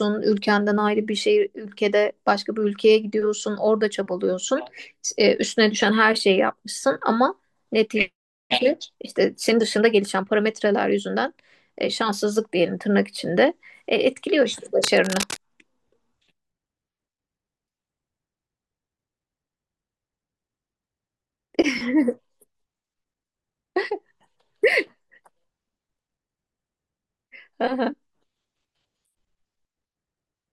ülkenden ayrı bir şehir, ülkede başka bir ülkeye gidiyorsun, orada çabalıyorsun. E, üstüne düşen her şeyi yapmışsın ama netice işte senin dışında gelişen parametreler yüzünden e, şanssızlık diyelim tırnak içinde e, etkiliyor işte başarını. Hı hı.